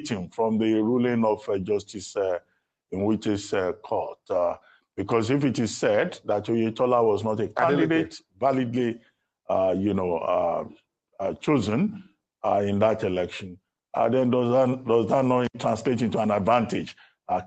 from the ruling of uh, Justice uh, in which is uh, court. because if it is said that Oyetola was not a candidate validly, you know, chosen in that election, then does that, does that not translate into an advantage